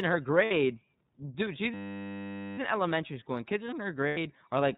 her grade dude she's in elementary school and kids in her grade are like